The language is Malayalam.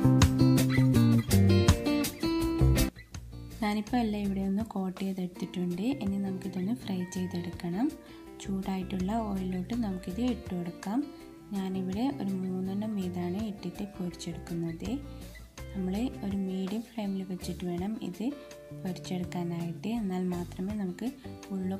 ഞാനിപ്പോൾ എല്ലാം ഇവിടെ ഒന്ന് കോട്ട് ചെയ്തെടുത്തിട്ടുണ്ട് ഇനി നമുക്കിതൊന്ന് ഫ്രൈ ചെയ്തെടുക്കണം ചൂടായിട്ടുള്ള ഓയിലിലോട്ട് നമുക്കിത് ഇട്ട് കൊടുക്കാം ഞാനിവിടെ ഒരു മൂന്നെണ്ണം മീതാണ് ഇട്ടിട്ട് പൊരിച്ചെടുക്കുന്നത് നമ്മൾ ഒരു മീഡിയം ഫ്ലെയിമിൽ വെച്ചിട്ട് വേണം ഇത് പൊരിച്ചെടുക്കാനായിട്ട് എന്നാൽ മാത്രമേ നമുക്ക് ഉള്ളൊക്കെ